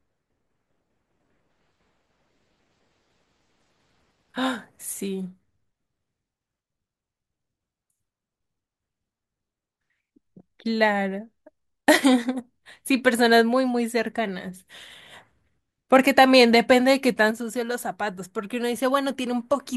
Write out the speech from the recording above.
Ah, sí, claro. Sí, personas muy, muy cercanas. Porque también depende de qué tan sucios los zapatos, porque uno dice, bueno, tiene un